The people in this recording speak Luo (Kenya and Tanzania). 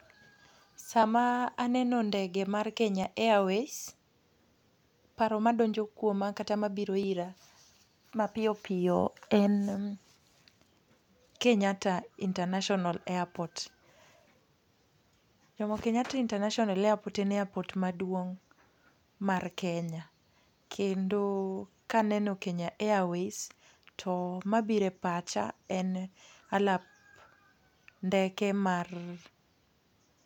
Sama aneno ndege mar Kenya Airways, paro madonjo kuoma kata mabiro ira mapiyo piyo en Kenyatta International Airport. Jomo Kenyatta International Airport en airport maduong' mar Kenya, kendo kaneno Kenya Airways to mabire pacha en alap ndeke mar